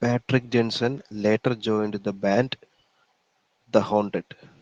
Patrik Jensen later joined the band The Haunted.